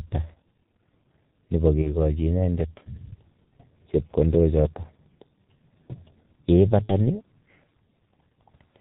nebo kekachi inendet chebkondok choton. Yeibata ni